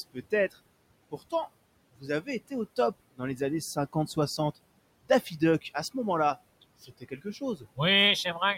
peut-être. Pourtant, vous avez été au top dans les années 50-60. Daffy Duck, à ce moment-là, c'était quelque chose. Oui, c'est vrai